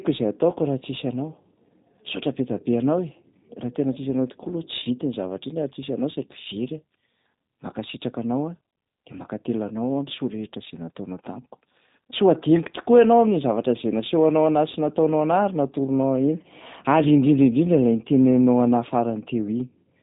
haiko izay ataoko raha tsisy anao. Misaotra betsa- be anao e, raha tena tsisy anao tokoa aloha tsy vita iny zavatra iny, ary tsisy anao saika very aho. Mankasitraka anao aho de mankatelina anao aho am'soa rehetra izay nataonao tamiko. Tsy ho adinoko tokoa ianao amin'iny zavatra izay nasehonao anahy sy nataonao anahy ary natoronao ahy iny ary indrindra indrindra lay noteneninao anahy farany teo iny.